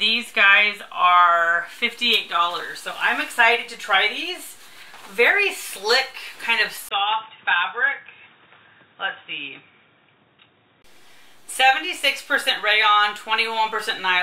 these guys are $58. So I'm excited to try these. Very slick, kind of soft fabric. Let's see. 76% rayon, 21%